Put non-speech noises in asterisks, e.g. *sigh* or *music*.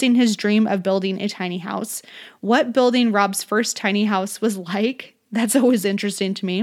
his dream of building a tiny house, what building Rob's first tiny house was like. *laughs* That's always interesting to me